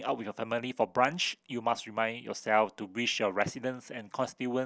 out with your family for brunch you must remind yourself to wish your residents and constituents